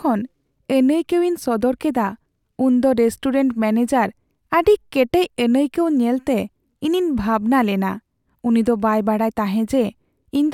ᱡᱚᱠᱷᱚᱱ ᱟᱹᱱᱟᱹᱭᱠᱟᱹᱣᱤᱧ ᱥᱚᱫᱚᱨ ᱠᱮᱫᱟ ᱩᱱᱫᱚ ᱨᱮᱥᱴᱩᱨᱮᱱᱴ ᱢᱮᱹᱱᱮᱡᱟᱨᱟᱜ ᱟᱹᱰᱤ ᱠᱮᱴᱮᱡ ᱟᱹᱱᱟᱹᱭᱠᱟᱹᱣ ᱧᱮᱞᱛᱮ ᱤᱧᱤᱧ ᱵᱷᱟᱵᱽᱱᱟ ᱞᱮᱱᱟ ᱾ ᱩᱱᱤᱫᱚ ᱵᱟᱭ ᱵᱟᱰᱟᱭ ᱛᱟᱦᱮᱸ ᱡᱮ ᱤᱧᱫᱚ